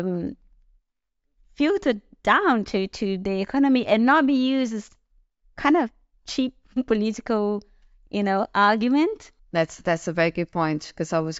um, filtered down to, to the economy and not be used as kind of cheap political, you know, argument. That's that's a very good point because I was